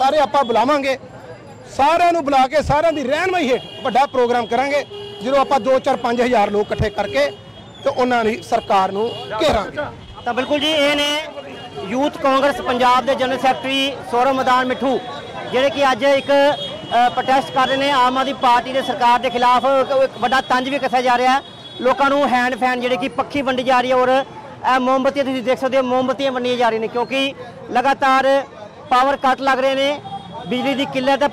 ਸਾਰੇ ਆਪਾਂ ਬੁਲਾਵਾਂਗੇ ਸਾਰਿਆਂ ਨੂੰ ਬੁਲਾ ਕੇ ਸਾਰਿਆਂ ਦੀ ਰਹਿਨਮਈ ਹੇਠ ਵੱਡਾ ਪ੍ਰੋਗਰਾਮ ਕਰਾਂਗੇ ਜਦੋਂ ਆਪਾਂ 2 4 5000 ਲੋਕ ਇਕੱਠੇ ਕਰਕੇ ਤੇ ਉਹਨਾਂ ਨੇ ਸਰਕਾਰ ਨੂੰ ਘੇਰਾਂਗੇ ਤਾਂ ਬਿਲਕੁਲ ਜੀ ਇਹ ਨੇ ਯੂਥ ਕਾਂਗਰਸ ਪੰਜਾਬ ਦੇ ਜਨਰਲ ਸੈਕਟਰੀ ਸੌਰਵ ਮਦਾਨ ਮਿੱਠੂ ਜਿਹੜੇ ਕਿ ਅੱਜ ਇੱਕ ਪ੍ਰੋਟੈਸਟ ਕਰ ਰਹੇ ਨੇ ਆਮ ਆਦਮੀ ਪਾਰਟੀ ਦੇ ਸਰਕਾਰ ਦੇ ਖਿਲਾਫ ਇੱਕ ਵੱਡਾ ਤੰਜ ਵੀ ਕੱਸਿਆ ਜਾ ਰਿਹਾ ਲੋਕਾਂ ਨੂੰ ਹੈਂਡ ਫੈਨ ਜਿਹੜੇ ਕਿ ਪੱਖੀ ਵੰਡੀ ਜਾ ਰਹੀ ਹੈ ਔਰ ਇਹ ਮੋਮਬਤੀਆਂ ਤੁਸੀਂ ਦੇਖ ਸਕਦੇ ਹੋ ਮੋਮਬਤੀਆਂ ਵੰਡੀਆਂ ਜਾ ਰਹੀਆਂ ਨੇ ਕਿਉਂਕਿ ਲਗਾਤਾਰ ਪਾਵਰ ਕੱਟ ਲੱਗ ਰਹੇ ਨੇ ਬਿਜਲੀ ਦੀ ਕਿੱਲਤ ਹੈ